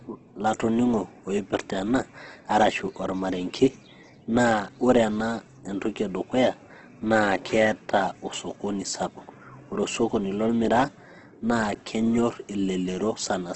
latoning'o oipirrta ena arashu ormarenge naa ore ena entoki edukuya naa keeta osokoni sapuk, ore osokoni lolmiraa naa kenyorr elelero